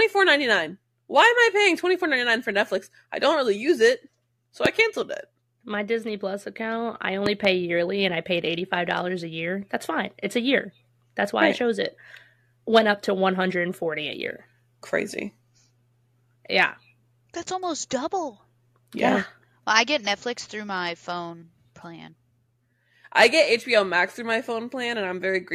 24.99. Why am I paying twenty four ninety nine dollars 99 for Netflix? I don't really use it. So I canceled it. My Disney Plus account, I only pay yearly and I paid $85 a year. That's fine. It's a year. That's why right. I chose it. Went up to 140 a year. Crazy. Yeah. That's almost double. Yeah. yeah. Well, I get Netflix through my phone plan. I get HBO Max through my phone plan, and I'm very